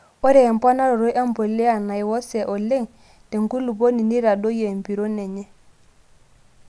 Ore emponaroto empuliya naiwosee oleng' tenkulupuoni neitadoyio empiron enye.